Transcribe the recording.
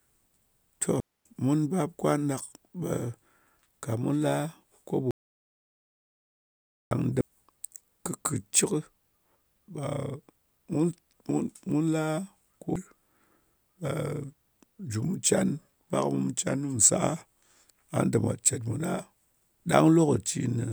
To mun bap, kwan ɗak, ɓe ka mu la, kobo shang dɨm. Kɨ kɨt cɨk, ɓe mu, mu mu la ko ɓe mu ju can. Pak ɓu can ko mù se a. Nga tè mwà cèt mun a. Ɗang lokaci ne